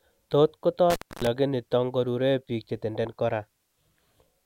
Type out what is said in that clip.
Tot kotoret lakini tongurure biik chetenden koraa